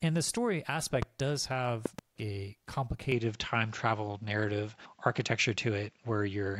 And the story aspect does have a complicated time travel narrative architecture to it where you're